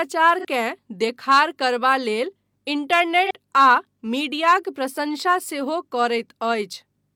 भ्रष्टाचारकेँ देखार करबा लेल इंटरनेट आ मीडियाक प्रशंसा सेहो करैत अछि।